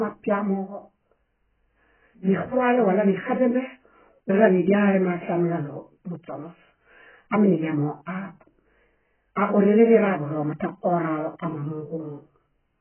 apiamooġo nixuale walanixaźenźe, walanidialale moafiamiġaɭomuźonus. Aminidiamo aa órere niraḃuɭoo mata ooralo ámamooġoomu.